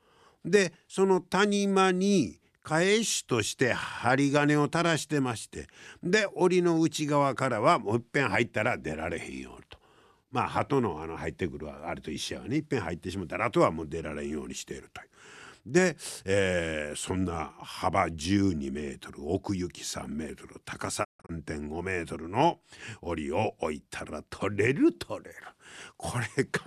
でその谷間に返しとして針金を垂らしてましてで檻の内側からはもういっぺん入ったら出られへんよと。まあ鳩のあの入ってくるあれと一緒やねいっぺん入ってしまったらあとはもう出られんようにしているという。で、えー、そんな幅12メートル、奥行き3メートル、高さ3.5メートルの檻を置いたら取れる取れる。これか